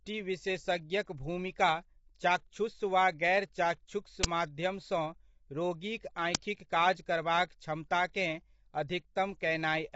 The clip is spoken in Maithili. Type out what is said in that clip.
विशेषज्ञक भूमिका चाक्षुष वा गैर चाक्षुष माध्यमसँ रोगीक आँखिक काज करबाक क्षमताकेँ अधिकतम कयनाय